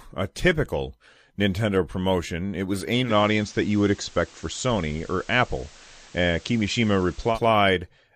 a typical Nintendo promotion. It was aimed at an audience that you would expect for Sony or Apple. Uh, Kimishima replied,